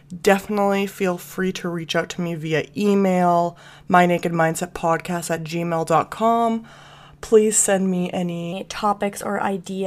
Definitely feel free to reach out to me via email, my naked mindset podcast at gmail.com. Please send me any topics or ideas